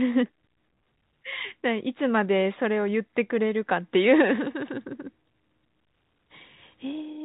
いつまでそれを言ってくれるかっていう え